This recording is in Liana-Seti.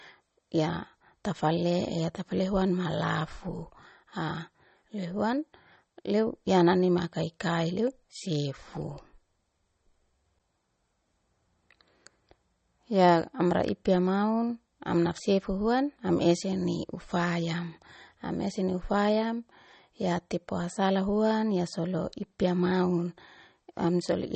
ya tafele'e, tafele'e huan halafu. Loy huan leu yanin makai kai leo sefu, ya amra ipya ya maun am nak sefu huan am eseni ufayam, am eseni ufayam ya tepu waha sala huan ya solo ipya maun, am solo